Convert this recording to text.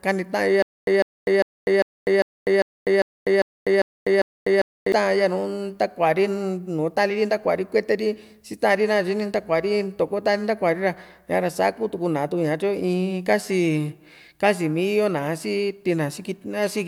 kanita´yo ta´an yanu ntakuari n nùù ta´an liri ntakuari kueteri si ta´an ri nakatye ni ntakuari toko taari ntakuari ra ña´ra sakutu ná´a tyu in kasi mii yo ná´a si tina si